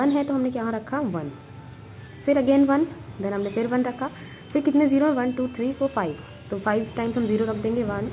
one है तो हमने यहाँ रखा वन फिर अगेन वन देन हमने फिर वन रखा फिर कितने zero one two three four five तो फाइव टाइम्स तो हम ज़ीरो रख देंगे वन